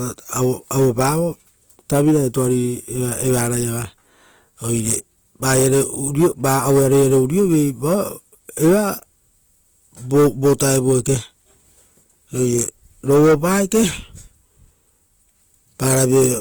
auepavo, oaia tavirae tuariri evaraiava. Oire va auearoiare urioviei tuariri, evara